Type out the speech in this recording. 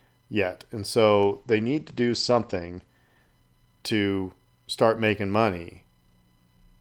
yet. And so they need to do something to start making money,